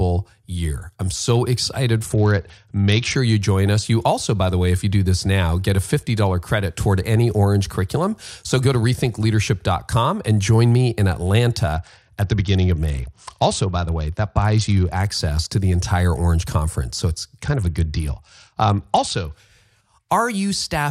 year. I'm so excited for it. Make sure you join us. You also, by the way, if you do this now, get a $50 credit toward any Orange curriculum. So go to rethinkleadership.com and join me in Atlanta at the beginning of May. Also, by the way, that buys you access to the entire Orange Conference. So it's kind of a good deal. Um, also, are you staffing